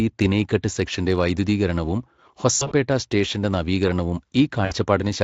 തിനൈഘട്ട് സെക്ഷന്റെ വൈദ്യുതീകരണവും ഹൊസപേട്ട സ്റ്റേഷന്റെ നവീകരണവും ഈ കാഴ്ചപ്പാടിനെ